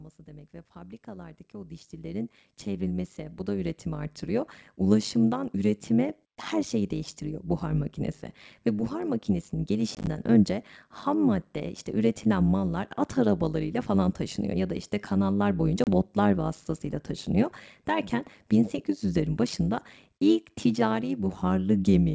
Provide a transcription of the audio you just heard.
demek ve fabrikalardaki o dişlilerin çevrilmesi. Bu da üretimi artırıyor. Ulaşımdan üretime her şeyi değiştiriyor buhar makinesi. Ve buhar makinesinin gelişinden önce ham madde işte üretilen mallar at arabalarıyla falan taşınıyor ya da işte kanallar boyunca botlar vasıtasıyla taşınıyor. Derken 1800'lerin başında ilk ticari buharlı gemi